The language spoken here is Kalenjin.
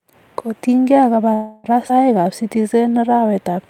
kotiny ge ak kabarustaik ab citizen arawet ab